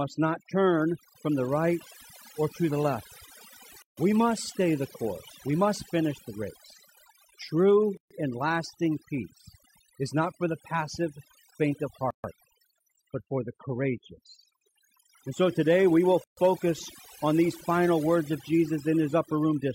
must not turn from the right or to the left. We must stay the course. We must finish the race. True and lasting peace is not for the passive, faint of heart, but for the courageous. And so today we will focus on these final words of Jesus in his upper room